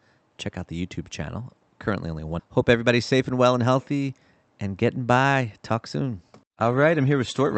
check out the YouTube channel. Currently, only one Hope everybody's safe and well and healthy and getting by. Talk soon. All right, I'm here with Stewart